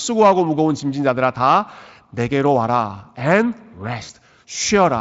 수고하고 무거운 짐진자들아 다 내게로 와라. And rest. 쉬어라.